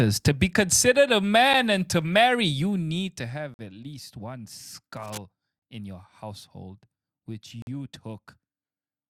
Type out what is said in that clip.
To be considered a man and to marry, you need to have at least one skull in your household, which you took.